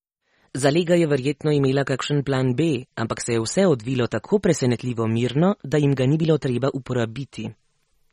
Zalega je verjetno imela kakšen plan B, ampak se je vse odvilo tako presenetljivo mirno, da jim ga ni bilo treba uporabiti.